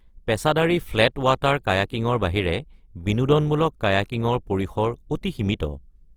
পেছাদাৰী flat water কায়াকিঙৰ বাহিৰে বিনোদনমূলক কায়াকিঙৰ পৰিসৰ অতি সীমিত।